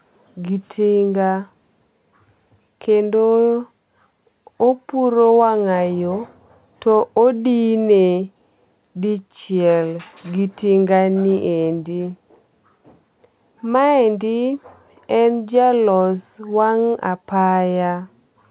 gi tinga kendo opuro wang'ayo to odine dichiel gi tingani endi. maendi en jalos wang' apay